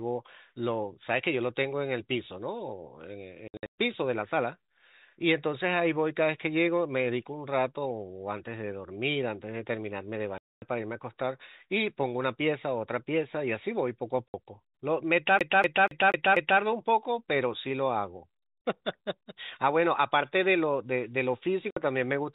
lo, sabes que yo lo tengo en el piso, ¿no? en en el piso de la sala. Y entonces ahí voy cada vez que llego, me dedico un rato o antes de dormir, antes de terminarme de bañar para irme a acostar y pongo una pieza, otra pieza y así voy poco a poco. Lo, me tardo un poco, pero sí lo hago. Ah, bueno, aparte de lo, de, de lo físico, también me gusta